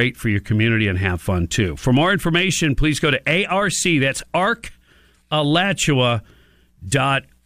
for your community and have fun too. For more information, please go to ARC. That's arcalachua.org.